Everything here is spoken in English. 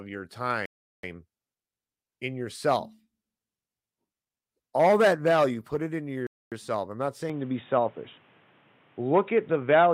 your time in yourself. Mm-hmm. All that value, put it into yourself. I'm not saying to be selfish. Look at the value